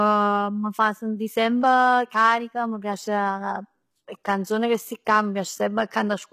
m' fa sentì semp carica, m' piace dè canzoni chesteccà, m' piace semp 'a cantà 'a